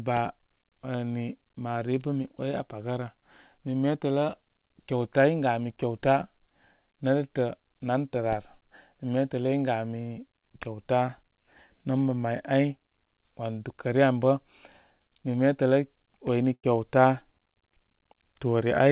ba wani maroroi bə min ‘way aa paga rə. Min metələ, kyauta in gami kyauta nétələ nantə rə ar. Min metə lə in gami kyauta nomba may ay wan dukə ryə an bə. Min metələ ‘wayni kyauta toore áy.